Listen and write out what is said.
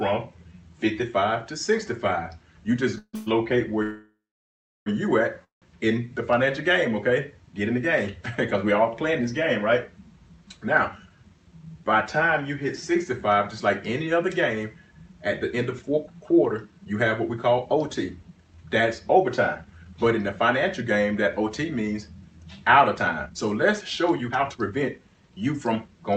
from 55 to 65. You just locate where you at in the financial game, okay? Get in the game because we all playing this game, right? Now, by time you hit 65, just like any other game, at the end of fourth quarter, you have what we call OT. That's overtime. But in the financial game, that OT means out of time. So let's show you how to prevent you from